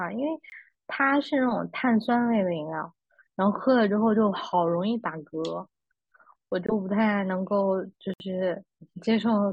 话，因为它是那种碳酸类的饮料，然后喝了之后就好容易打嗝，我就不太能够就是接受